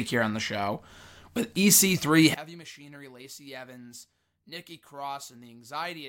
here on the show with EC3, Heavy Machinery, Lacey Evans, Nikki Cross, and the anxiety